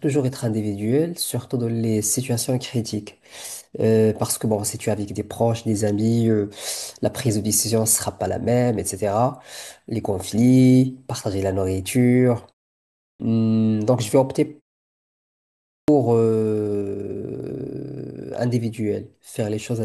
toujours être individuel, surtout dans les situations critiques. Euh, parce que bon, si tu es avec des proches, des amis, euh, la prise de décision ne sera pas la même, etc. Les conflits, partager la nourriture. Hmm, donc je vais opter pour euh, individuel, faire les choses